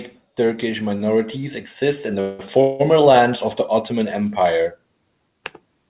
Turkish minorities exist in the former lands of the Ottoman Empire.